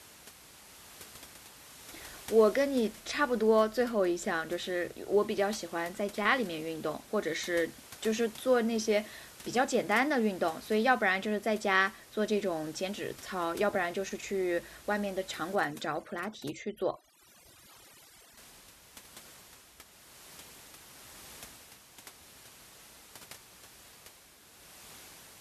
我跟你差不多，最后一项就是我比较喜欢在家里面运动，或者是就是做那些比较简单的运动。所以要不然就是在家做这种减脂操，要不然就是去外面的场馆找普拉提去做。